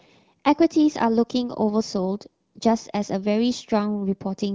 equities are looking oversold just as a very strong reporting